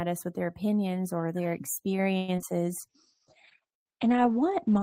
at us with their opinions or their experiences. And I want